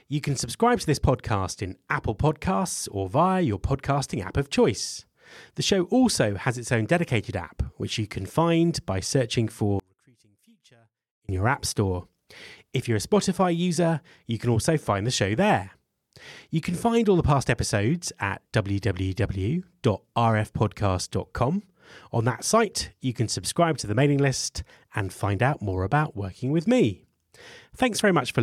You can subscribe to this podcast in Apple Podcasts or via your podcasting app of choice. The show also has its own dedicated app, which you can find by searching for Recruiting Future in your App Store. If you're a Spotify user, you can also find the show there. You can find all the past episodes at www.rfpodcast.com. On that site, you can subscribe to the mailing list and find out more about working with me. Thanks very much for